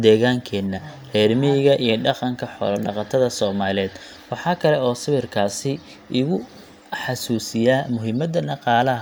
deegaankeena reer miyiga iyo dhaqanka xoolo-dhaqatada Soomaaliyeed. Waxa kale oo sawirkaasi igu xasuusiyaa muhiimada dhaqaalaha